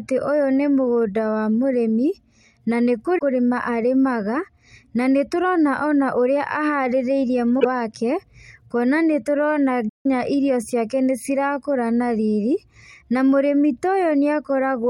atĩ ũyũ nĩ mũgũnda wa mũrĩmi na nĩkũrima kũrĩma arĩmaga, na nĩtũrona ona ũrĩa aharĩrĩirie wake, kuona nĩtũrona nginya irio ciake nĩcirakũra na riri, na mũrĩmi ta ũyũ nĩakoragwo